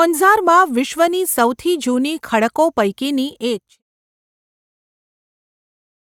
ક્યોંઝારમાં વિશ્વની સૌથી જૂની ખડકો પૈકીની એક છે, જે સો ચોરસ કિમી